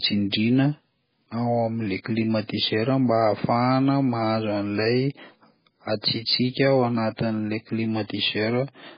tsindriana ao amin'ilay climatiseur mba hahafahana mahazo an'ilay hatsiatsiaka ao anatin'ilay climatiseur